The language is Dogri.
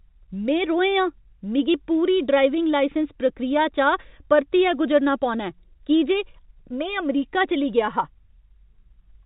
में रोहें आं । मिगी पूरी ड्राइविंग लाइसैंस प्रक्रिया चा परतियै गुजरना पौना ऐ की जे में अमरीका चली गेआ हा।